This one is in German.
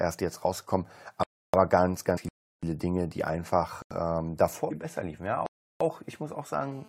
erst jetzt rausgekommen, aber ganz, ganz viele Dinge, die einfach ähm, davor besser liefen. Ja, auch, ich muss auch sagen, äh, zugegeben,